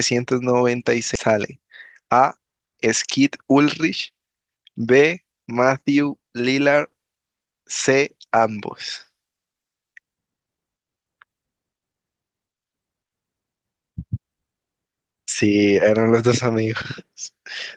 1996? Sale A. Skid Ulrich, B, Matthew Lillard, C, ambos. Sí, eran los dos amigos.